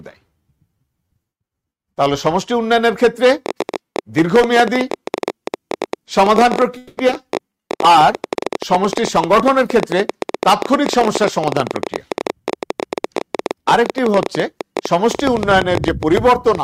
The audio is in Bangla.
দেয় তাহলে সমষ্টি উন্নয়নের ক্ষেত্রে দীর্ঘমেয়াদী সমাধান প্রক্রিয়া আর সমষ্টি সংগঠনের ক্ষেত্রে তাৎক্ষণিক সমস্যার সমাধান প্রক্রিয়া আরেকটি হচ্ছে সমষ্টি উন্নয়নের যে পরিবর্তন আনাটি